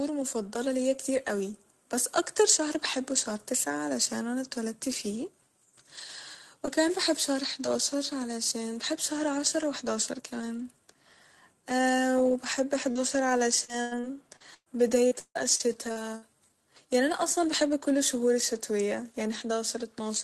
مفضلة ليا كتير اوي بس اكتر شهر بحبه شهر تسعة علشان انا اتولدت فيه وكمان بحب شهر حداشر علشان بحب شهر عشرة وحداشر كمان وبحب حداشر عشان بداية بقى الشتا يعني انا اصلا بحب كل الشهور الشتوية يعني حداشر اتناشر